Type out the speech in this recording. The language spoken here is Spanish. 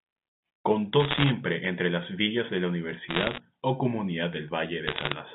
Contó siempre entre las villas de la "universidad" o comunidad del valle de Salazar.